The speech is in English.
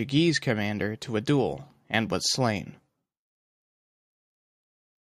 Portuguese commander to a duel and was slain.